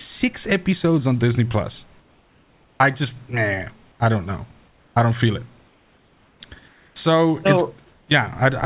six episodes on Disney Plus. I just nah, I don't know. I don't feel it. So, so it's yeah, I,